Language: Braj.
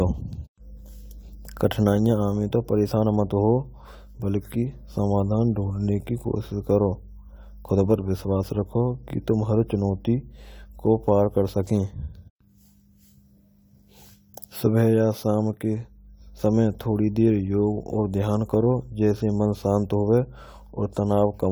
Kathinaiyaan haman to pareshaan mat ho. Baalkee samaadhaan dhoondhane kee koshish karo. Khud par vishvaas rakho ki tumhaaree chunautee ko paar kar saken. Subah ya shaam ke smay thodi der yog aur dhyan kro. Jaise mn shaant hove aur tanav km